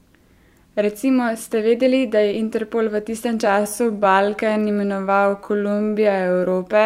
Recimo, ste vedeli, da je Interpol v tistem času Balkan imenoval Kolumbija Evrope?